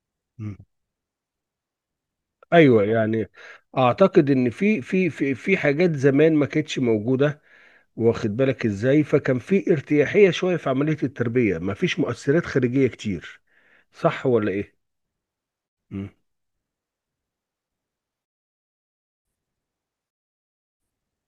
مم. أيوه يعني أعتقد إن في في في في حاجات زمان ما كانتش موجودة واخد بالك ازاي فكان في ارتياحية شوية في عملية التربية مفيش مؤثرات خارجية كتير صح ولا ايه مم.